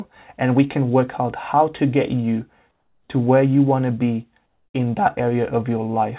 and we can work out how to get you to where you want to be in that area of your life.